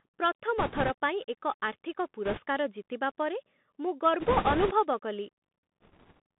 ପ୍ରଥମ ଥର ପାଇଁ ଏକ ଆର୍ଥିକ ପୁରସ୍କାର ଜିତିବା ପରେ ମୁଁ ଗର୍ବ ଅନୁଭବ କଲି।